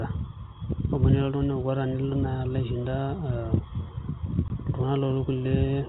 amu tenilo naa oltungani akweta Nilo nai aishida aa iltungana lookupie